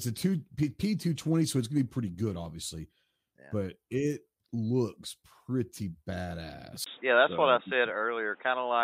a two P, P220, so it's gonna be pretty good, obviously. But it looks pretty badass. Yeah, that's so. what I said earlier. Kind of like